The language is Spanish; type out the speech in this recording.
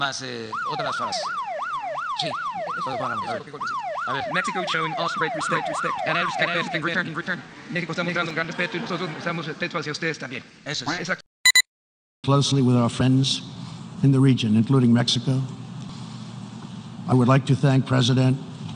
más eh, otras cosas. Sí, a ver. A México está mostrando un gran respeto y nosotros estamos respeto hacia ustedes también. Eso es. closely with our friends in the region, including Mexico. I would like to thank President